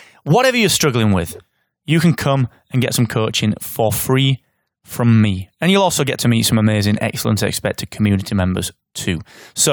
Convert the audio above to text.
whatever you're struggling with, you can come and get some coaching for free from me. And you'll also get to meet some amazing, excellent, expected community members too. So,